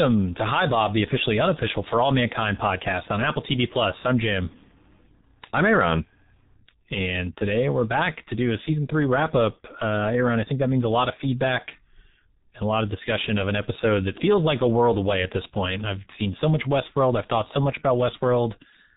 Welcome to Hi Bob, the officially unofficial For All Mankind podcast on Apple TV Plus. I'm Jim. I'm Aaron. And today we're back to do a season three wrap up. Uh, Aaron, I think that means a lot of feedback and a lot of discussion of an episode that feels like a world away at this point. I've seen so much Westworld. I've thought so much about Westworld.